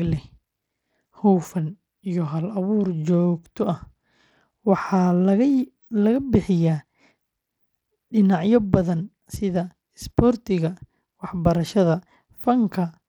leh, hufnaan iyo hal-abuur joogto ah. Waxaa laga bixiyaa dhinacyo badan sida isboortiga, waxbarashada, fanka,